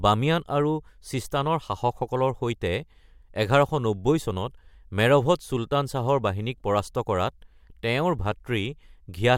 বামিয়ান আৰু ছিস্তানৰ শাসকসকলৰ সৈতে ১১৯০ চনত মেৰভত চুলতান শ্বাহৰ বাহিনীক পৰাস্ত কৰাত তেওঁৰ ভাতৃ ঘিয়াথক